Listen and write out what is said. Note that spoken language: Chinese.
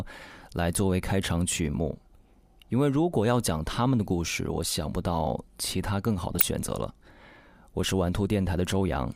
来作为开场曲目。因为如果要讲他们的故事，我想不到其他更好的选择了。我是玩兔电台的周洋，